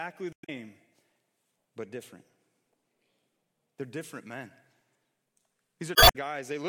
same, but different. They're different men. These are guys. They